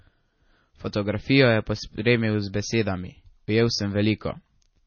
Fotografijo je pospremil z besedami: ''Ujel sem veliko.